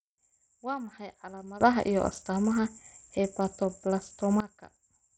Waa maxay calaamadaha iyo astaamaha Hepatoblastomaka?